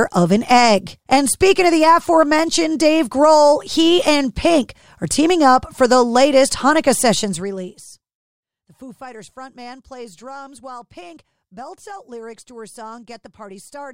of an egg. And speaking of the aforementioned Dave Grohl, he and Pink are teaming up for the latest Hanukkah Sessions release. The Foo Fighters frontman plays drums while Pink belts out lyrics to her song Get the Party Started